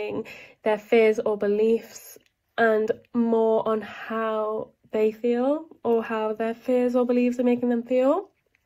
their fears or beliefs and more on how they feel or how their fears or beliefs are making them feel.